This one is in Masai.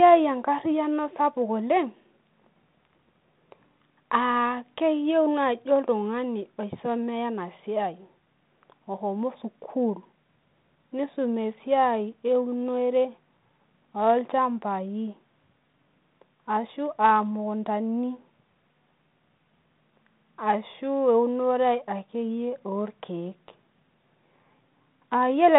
enkariano sapuk oleng keyieu nai oltungani osumea enasiai oshomo sukul nisum esiai eunore olchambai ashu imukundani ashu eunotr akeyie orkiek a ore